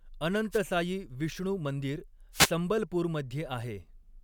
अनंतसायी विष्णू मंदिर संबलपूरमध्ये आहे.